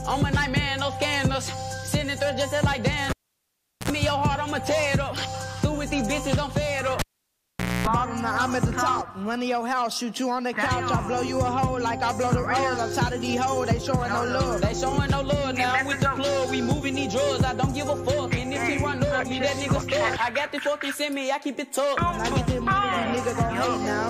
I'm an up just like Dan me your heart, I'ma tear it up. Through with these bitches, I'm fed up. bottom, now I'm at the top. Run to your house, shoot you on the couch. I blow you a hole like I blow the rails. I'm tired of these hoes, they showing no love. They showing no love now. I'm with the plug, we moving these drugs. I don't give a fuck. And if he run up, me that nigga stuck. I got the fucking send me, I keep it tough. When I get this money, these niggas gon'